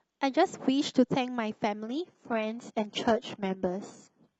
I just wish to thank my family friends and church members